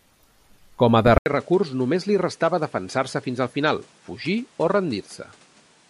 Com a darrer recurs, només li restava defensar-se fins al final, fugir o rendir-se.